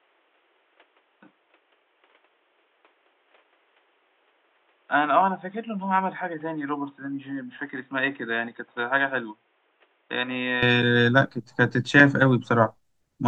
انا اه انا فاكر له ان هو عمل حاجه تاني روبرت داني جونيور مش فاكر اسمها ايه كده يعني كانت حاجه حلوه يعني آه، لا كانت كانت تتشاف قوي بصراحه